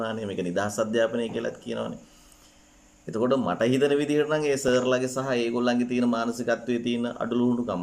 වුණානේ මේක නිදහස් අධ්‍යාපනය කියලාත් කියනවනේ. එතකොට මට හිතන විදිහට නම් ඒ සර්ලගේ සහ ඒගොල්ලන්ගේ තියෙන මානසිකත්වයේ තියෙන අඩලුහුණුකම්